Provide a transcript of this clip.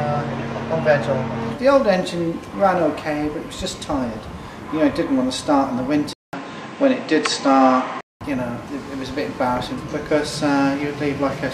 uh, on veg oil. The old engine ran okay but it was just tired. You know it didn't want to start in the winter. When it did start you know, it, it was a bit embarrassing because uh, you'd leave like a